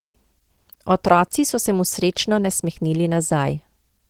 Otroci so se mu srečno nasmehnili nazaj.